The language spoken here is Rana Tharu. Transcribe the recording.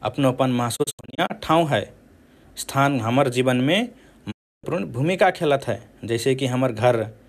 अपनोपन महसुस होनिया ठांव हए । स्थान हमर जीवनमे महत्वपूर्ण भूमिका खेलत हए जैसेकि हमर घर,